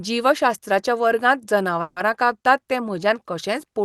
जीवशास्त्राच्या वर्गांत जनावरां कापतात तें म्हज्यान कशेंच